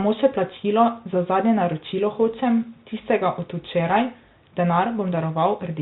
še plačilo za zadnje naročilo hočem, tistega od včeraj, denar bom daroval